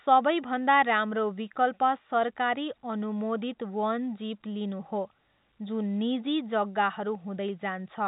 सबैभन्दा राम्रो विकल्प सरकारी अनुमोदित वन जिप लिनु हो जुन निजी जग्गाहरू हुँदै जान्छ।